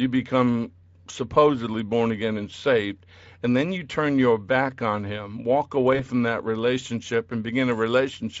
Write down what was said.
you become supposedly born again and saved, and then you turn your back on Him, walk away from that relationship, and begin a relationship